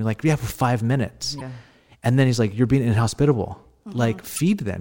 he's like yeah for five minutes yeah and then he's like you're being inhospitable mm-hmm. like feed them